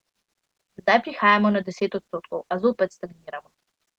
Zdaj prihajamo na deset odstotkov, a zopet stagniramo.